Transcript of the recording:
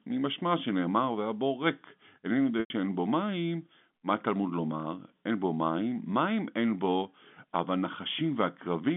ממשמע שנאמר, והבור ריק. איננו יודע שאין בו מים, מה תלמוד לומר? אין בו מים, מים אין בו, אבל נחשים ועקרבים